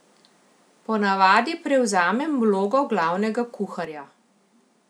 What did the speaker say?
Ponavadi prevzamem vlogo glavnega kuharja.